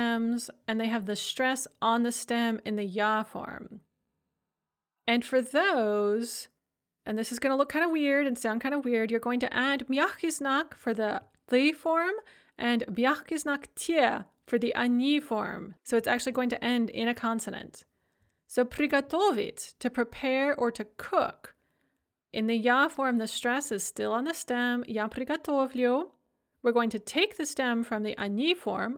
stems and they have the stress on the stem in the ya form. And for those, and this is going to look kind of weird and sound kind of weird, you're going to add myakkiznak for the li form and myakkiznak tie for the ani form, so it's actually going to end in a consonant. So prigatovit to prepare or to cook. In the ya form, the stress is still on the stem, ya prigatovlio. We're going to take the stem from the ani form,